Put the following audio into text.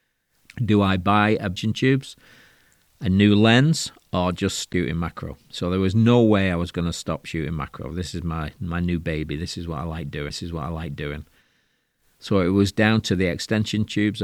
do I buy a extension tubes? a new lens or just stop shooting macro. So there was no way I was going to stop shooting macro. This is my my new baby. This is what I like doing. So it was down to the extension tubes